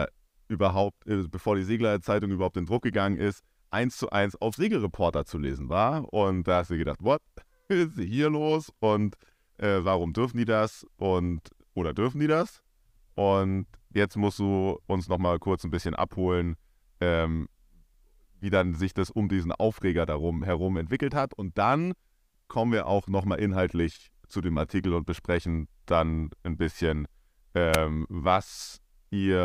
überhaupt, äh, bevor die Segler-Zeitung überhaupt in Druck gegangen ist, eins zu eins auf Segelreporter zu lesen war. Und da hast du gedacht, what ist hier los? Und äh, warum dürfen die das? Und oder dürfen die das? Und jetzt musst du uns nochmal kurz ein bisschen abholen, ähm, wie dann sich das um diesen Aufreger darum herum entwickelt hat. Und dann kommen wir auch nochmal inhaltlich zu dem Artikel und besprechen dann ein bisschen, ähm, was ihr